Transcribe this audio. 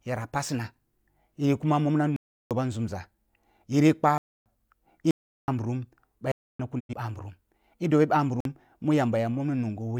yara pasina kuma momna nunghre debo nzumza yiri kpa i nburum ɓa nburum mu yamba ja momna nungo